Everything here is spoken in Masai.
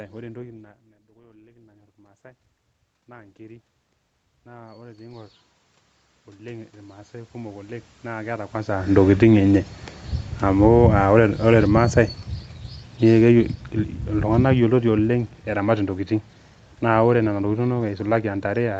Ore ntooki needukuya oleng naanyor maasai naa ng'iiri, naa ore pii ing'or maasai kumook oleng naa keeta kwansaa ntokitin enye amu aore maasai ltung'ana eyieloti oleng eramaat ntokitin. Naa ore nenia ntokitin enono eisulaaki entaree